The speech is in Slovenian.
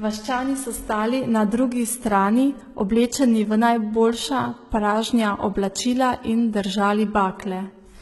Vaščani so stali na drugi strani, oblečeni v najboljša pražnja oblačila, in držali bakle.